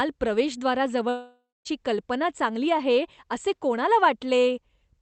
प्रवेशद्वाराजवळ कल्पना चांगली आहे असे कोणाला वाटले?